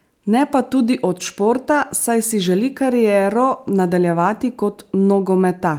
Ne pa tudi od športa, saj si želi kariero nadaljevati kot nogometaš.